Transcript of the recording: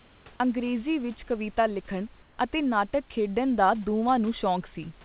ਅੰਗਰੇਜ਼ੀ ਵਿਚ ਕਵਿਤਾ ਲਿਖਣ ਅਤੇ ਨਾਟਕ ਖੇਡਣ ਦਾ ਦੋਵਾਂ ਨੂੰ ਸ਼ੌਕ ਸੀ.